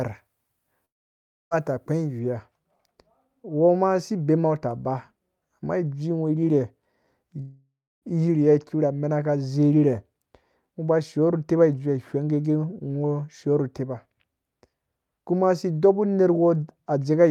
ma ta kpɛɛ iweya uwɔɔma asi bemngha nghota ba amma ijui rhere yirye ki wura mena ka zei rhere ngho ba shiwo ru teba ijui ya gwenge gee ngho shiwo ru teba kuma si dɔbu nerwo adzeka igheta